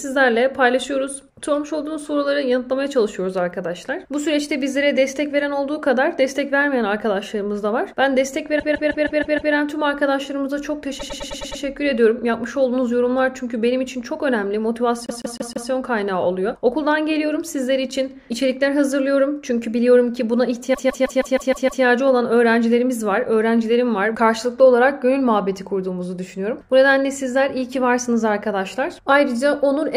sizlerle paylaşıyoruz. Sormuş olduğunuz soruları yanıtlamaya çalışıyoruz arkadaşlar. Bu süreçte bizlere destek veren olduğu kadar destek vermeyen arkadaşlarımız da var. Ben destek veren tüm arkadaşlarımıza çok teşekkür ediyorum. Yapmış olduğunuz yorumlar çünkü benim için çok önemli motivasyon kaynağı oluyor. Okuldan geliyorum sizler için. içerikler hazırlıyorum. Çünkü biliyorum ki buna ihtiyacı olan öğrencilerimiz var. Öğrencilerim var. Karşılıklı olarak gönül muhabbeti kurduğumuzu düşünüyorum. Bu nedenle sizler iyi ki varsınız yaparsınız arkadaşlar. Ayrıca Onur